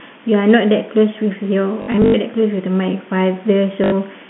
you're not that close with your I'm not that close with my father so